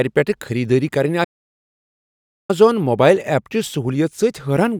پیٹھٕہ خریدٲری کرٕنۍ Amazon mobile app چہ سہولیت سۭتۍ حیران